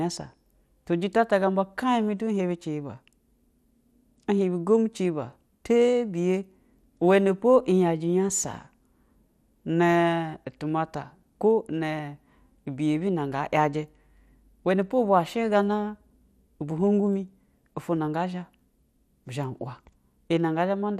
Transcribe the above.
yasa, tu jɛ tata gamba kayimu du ehhibɛ chihiba tabiyɛ iwpo luajɛ nyasa, tuna tumata ko biyabi na nga yaji, i wɛ po ubwa shɛ sana hhunu mu ofwo nga zhɛ ma nda,